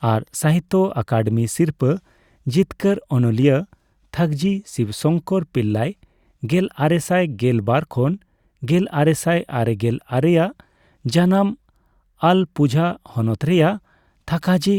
ᱟᱨ ᱥᱟᱦᱤᱛᱛᱚ ᱟᱠᱟᱫᱮᱢᱤ ᱥᱤᱨᱯᱟᱹ ᱡᱤᱛᱠᱟᱹᱨ ᱚᱱᱚᱞᱤᱭᱟᱹ ᱛᱷᱟᱠᱡᱷᱤ ᱥᱤᱵᱥᱚᱝᱠᱚᱨ ᱯᱤᱞᱞᱟᱭ ᱜᱮᱞᱟᱨᱮᱥᱟᱭ ᱜᱮᱞ ᱵᱟᱨ ᱠᱷᱚᱱ ᱜᱮᱞᱟᱨᱮᱥᱟᱭ ᱟᱨᱮᱜᱮᱞ ᱟᱨᱮ ᱟᱜ ᱡᱟᱱᱟᱢ ᱟᱞᱟᱯᱯᱩᱡᱷᱟ ᱦᱚᱱᱚᱛ ᱨᱮᱭᱟᱜ ᱛᱷᱟᱠᱟᱡᱷᱤ